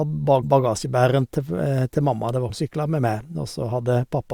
satt bakpå bagasjebæreren til f til mamma, det var sykla med meg, og så hadde pappa